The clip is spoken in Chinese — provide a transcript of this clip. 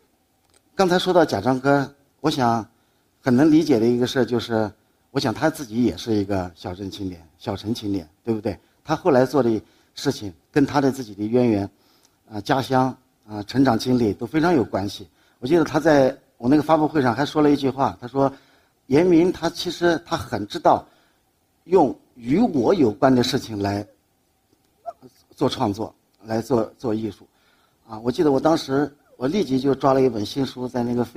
刚才说到贾樟柯，我想很能理解的一个事就是，我想他自己也是一个小镇青年、小城青年，对不对？他后来做的事情跟他的自己的渊源啊、家乡啊、成长经历都非常有关系。我记得他在我那个发布会上还说了一句话，他说：“严明他其实他很知道用与我有关的事情来做创作、来做做艺术。”啊，我记得我当时。我立即就抓了一本新书，在那个扉